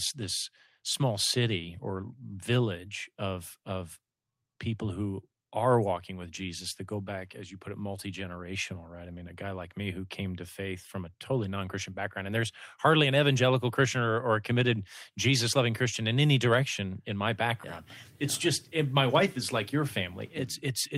this this small city or village of of people who are walking with Jesus that go back, as you put it, multi generational, right? I mean, a guy like me who came to faith from a totally non Christian background, and there's hardly an evangelical Christian or, or a committed Jesus loving Christian in any direction in my background. Yeah. It's yeah. just it, my wife is like your family. It's it's